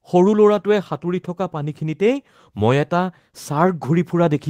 সৰু ল’ৰাটোৱে সাঁতুৰি থকা পানীখিনিতেই মই এটা শ্বাৰ্ক ঘূৰি ফুৰা